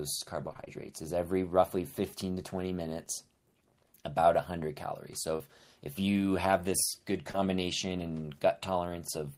those carbohydrates is every roughly 15 to 20 minutes about 100 calories. So if, if you have this good combination and gut tolerance of